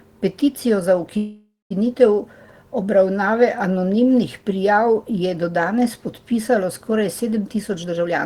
Peticijo za ukinitev obravnave anonimnih prijav je do danes podpisalo skoraj sedem tisoč državljanov.